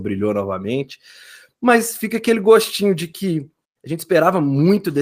brilhou novamente, mas fica aquele gostinho de que a gente esperava muito